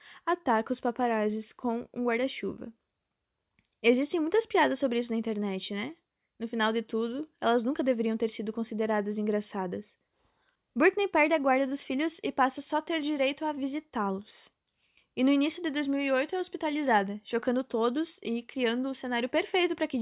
ataca os paparazzis com um guarda-chuva. Existem muitas piadas sobre isso na internet, né? No final de tudo, elas nunca deveriam ter sido consideradas engraçadas. Britney perde a guarda dos filhos e passa só a ter direito a visitá-los. E no início de 2008 é hospitalizada, chocando todos e criando o cenário perfeito para que